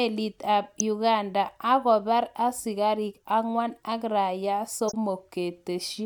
melit ap Uganda akopar askariik angwan ak raia somok ,kateschi.